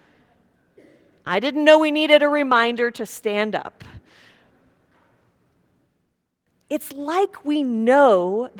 I didn't know we needed a reminder to stand up. It's like we know